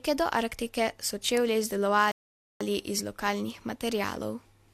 do Arktike so čevlje izdelovali iz lokalnih materialov.